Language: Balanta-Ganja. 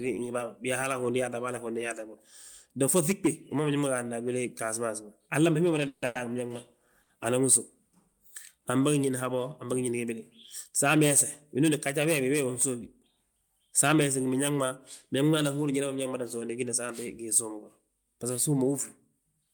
ngi bàa ma, biyaa hala hondi yaate habo, hala hondi yaate habo. Dong fo ŧiɓe wi ma bagad nan a gwili gasamas wo, alam ma hi ma mada daangi biñaŋ ma, anan wi sów. Anbagi ñíni habo, ambagi ñín gembe, sa ameese, winooni gaja wee wi nsów wee wi, wee wi nsów wi. Sa ameesi ngi biñaŋ ma, biñaŋ ma anan húri njali ma biñaŋ ma mada sówni gina saanti gii súm go; Basgo, súm ma wúflu,